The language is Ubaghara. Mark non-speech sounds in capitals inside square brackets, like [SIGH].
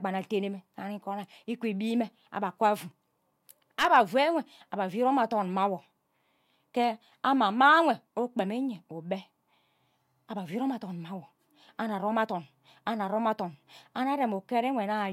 nna atene mme igbi mme abe kwa afu abe afu enwe abha afu irom athom mma awo ghe amama ayo enwe ukpemi nye ukpe abhe afu irom athon mme awo annuk arom athon anno arom athon annuk arem uket enwe nna [HESITATION]